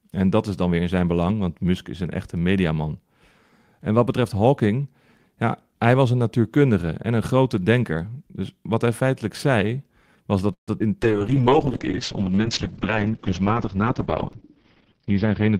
En dat is dan weer in zijn belang, want Musk is een echte mediaman. En wat betreft Hawking, ja, hij was een natuurkundige en een grote denker. Dus wat hij feitelijk zei, was dat het in theorie mogelijk is om het menselijk brein kunstmatig na te bouwen. Hier zijn geen